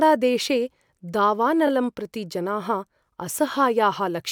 केनडादेशे दावानलं प्रति जनाः असहायाः